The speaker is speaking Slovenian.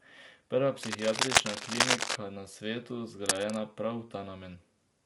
Prva psihiatrična klinika na svetu, zgrajena prav v ta namen.